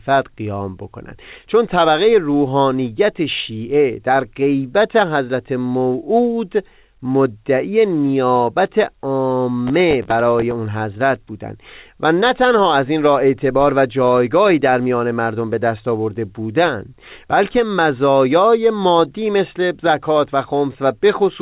قیام بکنند چون طبقه روحانیت شیعه در غیبت حضرت موعود مدعی نیابت عامه برای اون حضرت بودند و نه تنها از این را اعتبار و جایگاهی در میان مردم به دست آورده بودند بلکه مزایای مادی مثل زکات و خمس و بخصوص